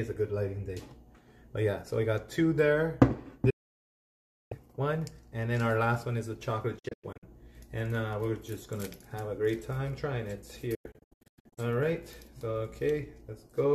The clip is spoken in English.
is a good lighting day. But yeah, so I got two there. This one, and then our last one is the chocolate chip one. And uh, we're just gonna have a great time trying it here. All right, so okay, let's